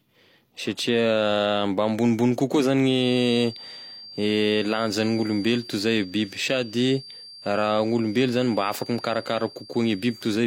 e satria mba ambonimbony kokoa zany gne e lanjan'olombelo toy izay e biby sady raha gn'olombelo zany mba afaky mikarakara kokoa gne biby toy izay